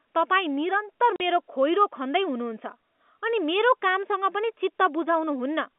तपाईँ निरन्तर मेरो खोइरो खन्दै हुनुहुन्छ अनि मेरो कामसँग पनि चित्त बुझाउनुहुन्न।